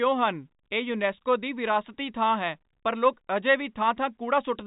ਕਿਉਂ ਹਨ? ਇਹ ਯੂਨੈਸਕੋ ਦੀ ਵਿਰਾਸਤੀ ਥਾਂ ਹੈ ਪਰ ਲੋਕ ਅਜੇ ਵੀ ਥਾਂ ਥਾਂ ਕੂੜਾ ਸੁੱਟਦੇ